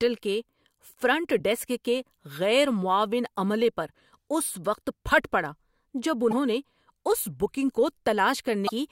کے front desk کے غیر معاون عملے پر اس وقت پھٹ پڑا جب انہوں نے اس بکنگ کو تلاش کرنے کی